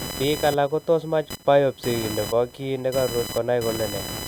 Biik alak kotos komach biopsy nebo kii ne karuut konai kole nee.